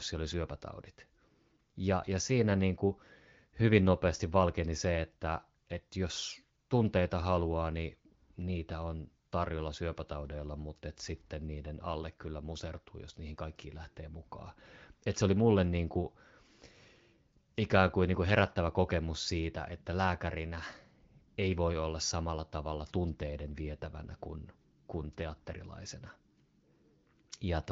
oli syöpätaudit. Ja, ja siinä niin kuin hyvin nopeasti valkeni se, että, että jos tunteita haluaa, niin niitä on tarjolla syöpätaudeilla, mutta et sitten niiden alle kyllä musertuu, jos niihin kaikki lähtee mukaan. Et se oli mulle niin kuin, ikään kuin, niin kuin herättävä kokemus siitä, että lääkärinä ei voi olla samalla tavalla tunteiden vietävänä kuin, kuin teatterilaisena. Ja